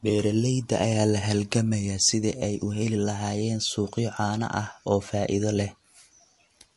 Beeralayda ayaa la halgamaya sidii ay u heli lahaayeen suuqyo caano oo faa'iido leh.